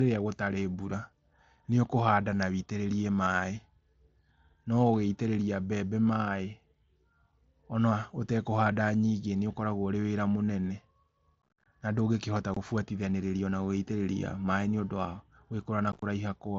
rĩrĩa gũtarĩ mbura nĩ ũkũhanda na wĩitĩrĩrie maĩ, no gũgĩitĩrĩria mbembe maĩ ona ũtakũhanda nyingĩ nĩ ũkoragwo ũrĩ wĩra mũnene na ndũngĩhota gũbuatanĩrĩrio na gũgĩitĩrĩria maĩ nĩ ũndũ wa gũgĩkũra na kũraiha kwao.